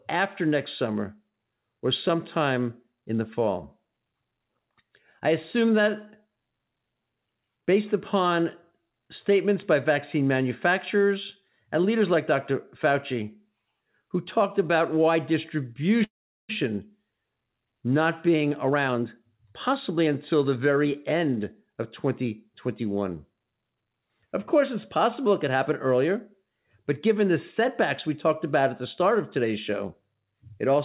after next summer or sometime in the fall. I assume that based upon statements by vaccine manufacturers and leaders like Dr. Fauci, who talked about why distribution not being around possibly until the very end of 2021. Of course, it's possible it could happen earlier, but given the setbacks we talked about at the start of today's show, it